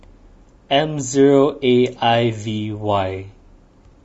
M zero A I V Y